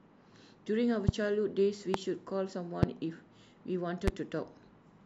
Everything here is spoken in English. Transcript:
during our childhood days we would call someone if we wanted to talk